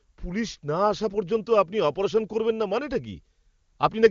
Police না আসা পর্যন্ত আপনি অপারেশন করবেন না মানেটা কী? আপনি নাকি